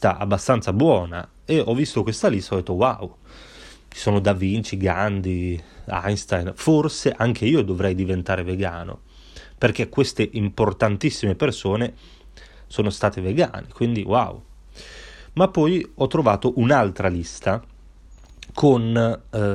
abbastanza buona e ho visto questa lista e ho detto wow, ci sono Da Vinci, Gandhi, Einstein, forse anche io dovrei diventare vegano, perché queste importantissime persone sono state vegane, quindi wow. Ma poi ho trovato un'altra lista con eh,